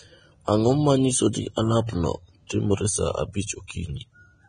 Ang’o ma nyiso ni alarmno timore e saa abich okinyi?